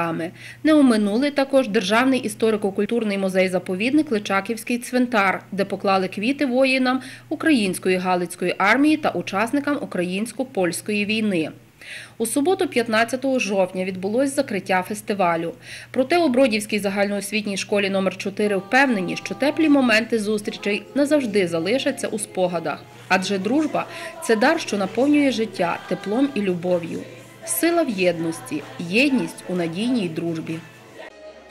Не оминули також державний історико-культурний музей-заповідник Личаківський цвинтар, де поклали квіти воїнам української Галицької армії та учасникам українсько-польської війни. У суботу, 15 жовтня, відбулось закриття фестивалю. Проте у Бродівській загальноосвітній школі номер 4 впевнені, що теплі моменти зустрічей назавжди залишаться у спогадах, адже дружба це дар, що наповнює життя теплом і любов'ю. Сила в єдності, єдність у надійній дружбі.